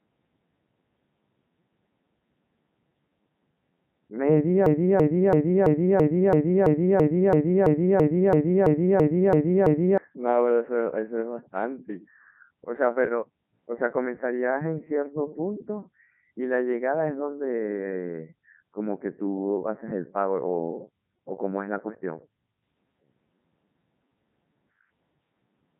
Media No, pero eso, eso es bastante. O sea, pero, o sea, comenzarías en cierto punto y la llegada es donde eh, como que tú haces el pago o, o cómo es la cuestión.